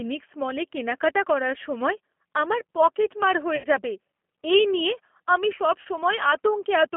Phoenix মলে কেনাকাটা করার সময় আমার পকেটমার হয়ে যাবে এই নিয়ে আমি সবসময় আতঙ্কে